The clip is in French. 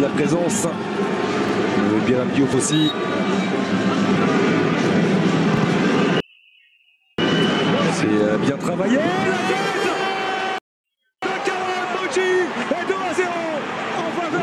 la présence. Euh, bien Diouf aussi. C'est euh, bien travaillé. La tête de Fauci est 2 à 0 en faveur